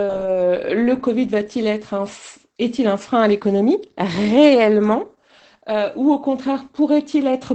euh, le Covid va-t-il être un est-il un frein à l'économie réellement ou au contraire pourrait-il être